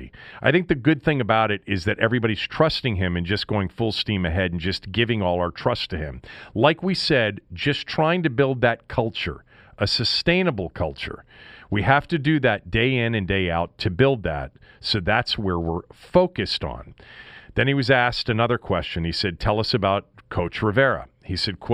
I think the good thing about it is that everybody's trusting him and just going full steam ahead and just giving all our trust to him. Like we said, just trying to build that culture, a sustainable culture. We have to do that day in and day out to build that. So that's where we're focused on. Then he was asked another question. He said, "Tell us about Coach Rivera." He said,